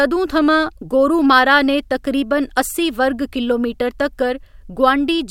तदूं थमां, गोरुमारा ने तकरीबन अस्सी वर्ग किलोमीटर तक्कर गुआंढी